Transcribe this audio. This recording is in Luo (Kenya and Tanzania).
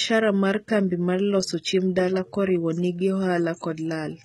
biashara mar kambi mar loso chiemb dala korwa nigi ohala kod lal